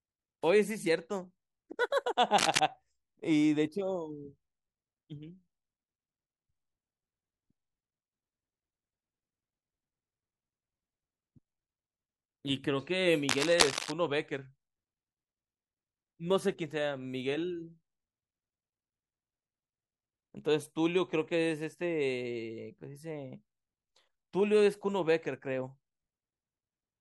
Oye, sí es cierto. Y de hecho, ujú, y creo que Miguel es Kuno Becker. No sé quién sea Miguel. Entonces, Tulio creo que es este, ¿qué se dice? Tulio es Kuno Becker, creo.